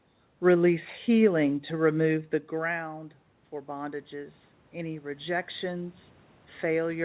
Release healing to remove the ground for bondages, any rejections, failure,